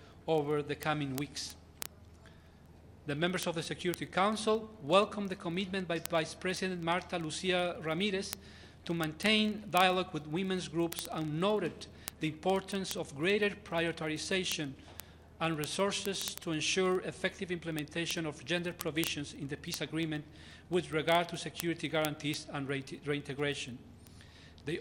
over the coming weeks. The members of the Security Council welcome the commitment by Vice President Marta Lucia Ramirez to maintain dialogue with women's groups and noted the importance of greater prioritization and resources to ensure effective implementation of gender provisions in the peace agreement with regard to security guarantees and reintegration. They